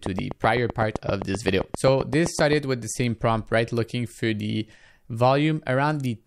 to the prior part of this video. So this started with the same prompt, right? Looking for the volume around the